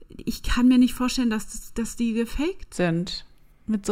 ich kann mir nicht vorstellen, dass, dass die gefaked sind. Mit so